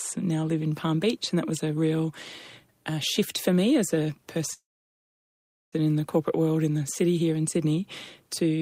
and now live in Palm Beach, and that was a real uh, shift for me as a person in the corporate world in the city here in Sydney to